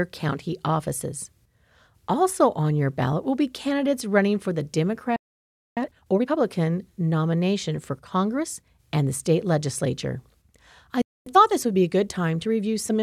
county offices. Also on your ballot will be candidates running for the Democrat or Republican nomination for Congress and the state legislature. I thought this would be a good time to review some